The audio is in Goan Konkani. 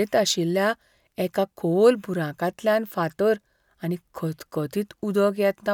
आशिल्ल्या एका खोल बुराकांतल्यान फातर आनी खतखतीत उदक येतना